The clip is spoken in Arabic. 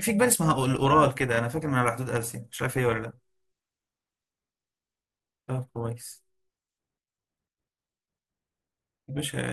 في جبال اسمها الاورال كده انا فاكر انها على حدود اسيا مش عارف هي ولا لا طب كويس يا باشا